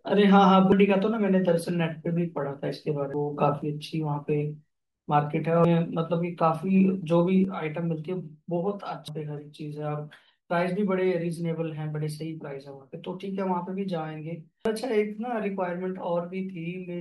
अरे हाँ हाँ मंडी का तो ना मैंने दरअसल नेट पे भी पढ़ा था इसके बारे वो काफी अच्छी वहाँ पे मार्केट है और उसमें मतलब कि काफी जो भी आइटम मिलती है बहुत अच्छा पे हर एक चीज है और प्राइस भी बड़े रीजनेबल हैं बड़े सही प्राइस है वहाँ पे तो ठीक है वहाँ पे भी जाएंगे अच्छा एक ना रिक्वायरमेंट और भी थी